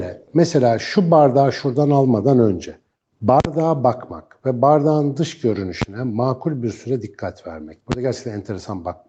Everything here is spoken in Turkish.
kere mesela şu bardağı şuradan almadan önce bardağa bakmak ve bardağın dış görünüşüne makul bir süre dikkat vermek. Burada gerçekten enteresan bak